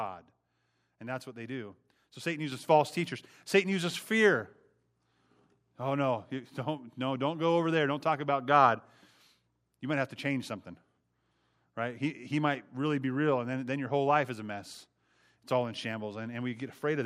God. And that's what they do. So Satan uses false teachers. Satan uses fear. Oh, no, don't, no, don't go over there. Don't talk about God. You might have to change something, right? He, he might really be real, and then, then your whole life is a mess. It's all in shambles, and, and we get afraid of